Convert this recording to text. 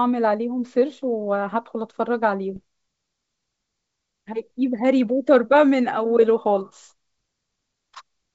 هعمل عليهم سيرش وهدخل اتفرج عليهم هجيب هاري بوتر بقى من اوله خالص